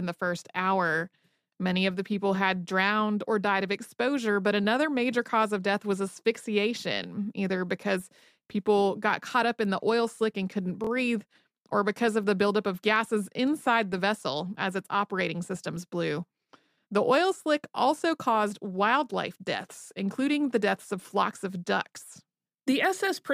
in the first hour. Many of the people had drowned or died of exposure, but another major cause of death was asphyxiation, either because people got caught up in the oil slick and couldn't breathe, or because of the buildup of gases inside the vessel as its operating systems blew. The oil slick also caused wildlife deaths, including the deaths of flocks of ducks. The SS